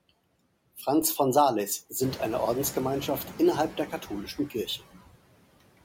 Franz von Sales sind eine Ordensgemeinschaft innerhalb der katholischen Kirche.